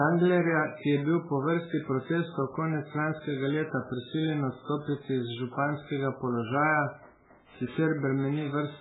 Kanglerja, ki je bil po vrsti protestov konec lanskega leta prisiljen odstopiti z županskega položaja, sicer bremeni vrsta